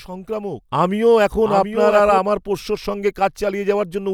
সংক্রামক! আমিও এখন আপনার আর আপনার পোষ্যের সঙ্গে কাজ চালিয়ে যাওয়ার জন্য